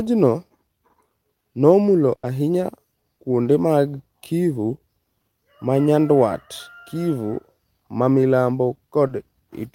Muojno nomulo ahinya kuonde mag Kivu ma Nyanduat, Kivu ma Milambo kod